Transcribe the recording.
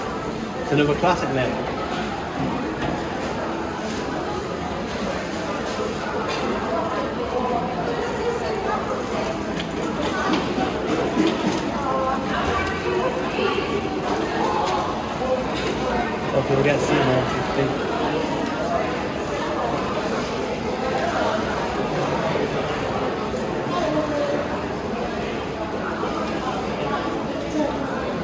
It's another classic name. Hope we get some more.